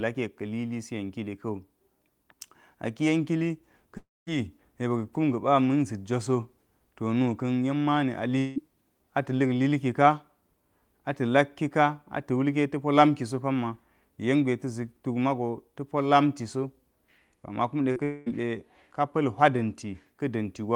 laki yek ka̱ lili yen kili ka̱wu. Aki yen kili ka̱ ndaki yek ba̱ka̱ kum ga̱ɓa ma̱n za̱k jwasi to nuka̱n yen mani ali ata̱ luk lilki ka, ata̱ laki ka ata wulke tapo lamki so pamma yen gwe ta zit tuk mago ta̱po lamti so to ama kume ka̱ dlalte ka pa̱l hwa da̱nti ka̱ da̱nti gwa